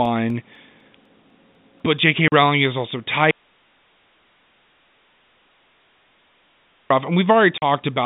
fun. But J.K. Rowling is also tied rough. And we've already talked about